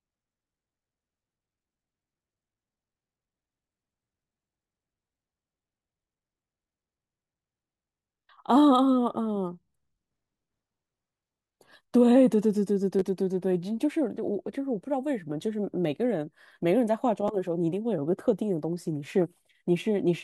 啊啊啊！啊对对对对对对对对对对对，就就是就我就是我不知道为什么，就是每个人每个人在化妆的时候，你一定会有一个特定的东西，你是你是你是